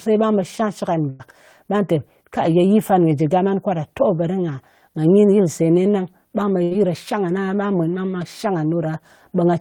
sosei, ɓang ɓe shangshɨk ngan gàk. Ɓa te, ye yi fan nyɨ jɨ gam ngan kwatɗa. To beri nga nga nyin yɨlse nen ɗang. Ɓang ɓe yi ɗa shang ngan aha, ɓa mwen ɓang ɓe shang ngan ɗo ɗa, ɓe nga